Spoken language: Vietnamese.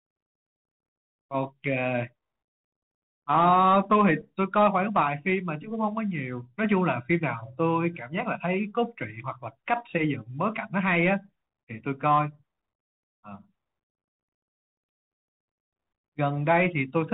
ok ờ tôi thì tôi coi khoảng vài phim mà chứ cũng không có nhiều nói chung là phim nào tôi cảm giác là thấy cốt truyện hoặc là cách xây dựng bối cảnh nó hay á thì tôi coi Ờ. gần đây thì tôi